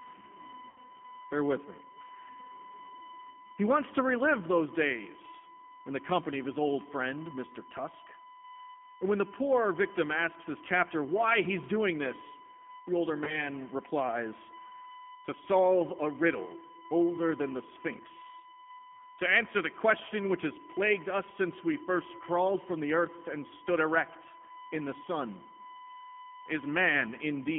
Bear with me. He wants to relive those days in the company of his old friend, Mr. Tusk. And when the poor victim asks his captor why he's doing this, the older man replies, To solve a riddle older than the Sphinx, to answer the question which has plagued us since we first crawled from the earth and stood erect in the sun Is man indeed